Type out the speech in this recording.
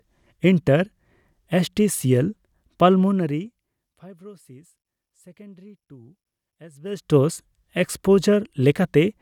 interstitial pulmonary fibrosis secondary to asbestos exposure ᱞᱟᱠᱟᱛᱮ